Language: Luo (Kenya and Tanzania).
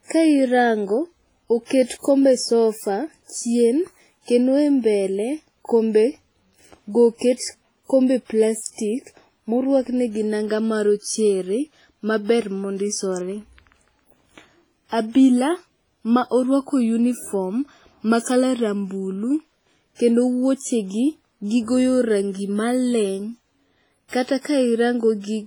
Ka irango, oket kombe sofa chien kendo e mbele kombego oket kombe plastik morwaknegi nanga marochere maber mondisore. Abila ma orwako uniform ma color rambulu kendo wuoche gi gigoyo rangi maleny kata ka irangogi